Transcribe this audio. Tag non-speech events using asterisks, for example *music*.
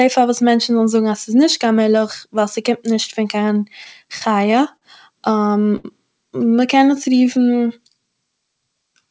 פארוואס מענטשען זאלן זאגן אז ס'איז נישט קיין מילך ווייל ס'קומט נישט פון א חי' *hesitation* מ'קען עס רופן